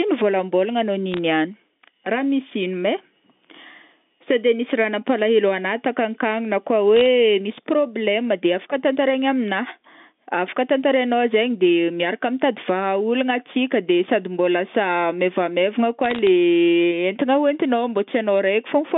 nivôlambôlagna anô niniagny ra misy ino mai? Sode nisy ra nampalahelo ana takanikany na koa oe misy problème de afaka tantaraigna amina, afaka tantarainô zegny de miaraka mitady vahaolagna tsika de sady mbô lasa maivamaivagna koa le entana oentinô mbô tsy anô raiky fogna fô